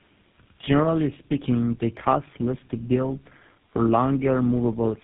Generally speaking they cost less to build for longer moveable